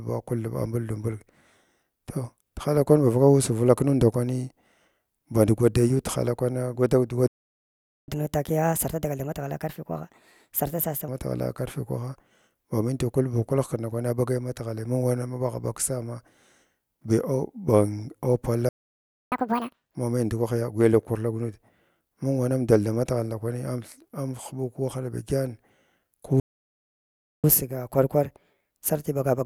kulbuwə, kulthiba ambuldau mbulg toh tohala kwan bavak vaki ussig vakk nuud ndakwani mbad gwada yuu tihala kwana gundar dg gurada nud takiya sarta dagal dagna tighala karfe kwaha sirta sasa matighala karfe kwanha ba minti kulbu kal hikirɗ ndakwani a ɓagai matighali mun wana ma ɓagha bag ka sa’a ma bi am bun aw palla ko buwana ma mai ndu kwahiya gwuya lakkwur kwg nud nuns wana andal da matighal ndakwani am amhuɓu ku wahal ba dyən kussiga kwar kwar sarti ɓaga baga